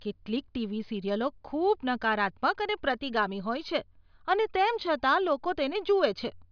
કેટલીક ટીવી સિરિયલો ખૂબ નકારાત્મક અને પ્રતિગામી હોય છે, અને તેમ છતાં લોકો તેને જુએ છે.